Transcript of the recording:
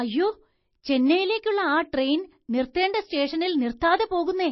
അയ്യോ, ചെന്നൈയിലേക്കുള്ള ആ ട്രെയിൻ നിർത്തേണ്ട സ്റ്റേഷനിൽ നിർത്താതെ പോകുന്നേ!